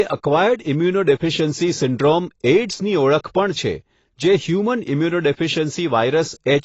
એ acquired immunodeficiency syndrome એઇડ્સની ઓળખ પણ છે, જે હ્યુમન ઇમ્યુનોડેફિસિયન્સી વાયરસ